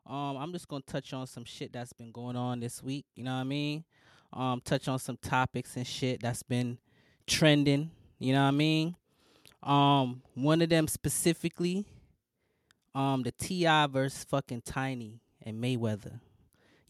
um, I'm just gonna touch on some shit that's been going on this week. You know what I mean? Um, touch on some topics and shit that's been trending. You know what I mean? Um, one of them specifically, um, the T.I. versus fucking Tiny and Mayweather.